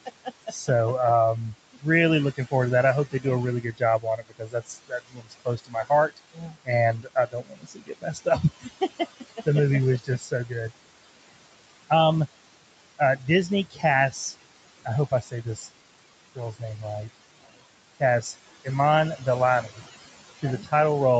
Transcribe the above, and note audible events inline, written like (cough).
(laughs) so um, really looking forward to that. I hope they okay. do a really good job on it because that's that's one's close to my heart, yeah. and I don't want to see it get messed up. (laughs) the movie was just so good. Um, uh, Disney Cass. I hope I say this girl's name right. oh Cass Iman Vellani to okay. the title role